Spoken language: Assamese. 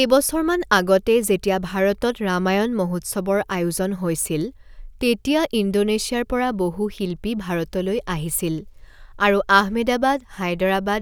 কেইবছৰমান আগতে যেতিয়া ভাৰতত ৰামায়ণ মহোৎসৱৰ আয়োজন হৈছিল তেতিয়া ইণ্ডোনেছিয়াৰ পৰা বহু শিল্পী ভাৰতলৈ আহিছিল আৰু আহমেদাবাদ, হায়দৰাবাদ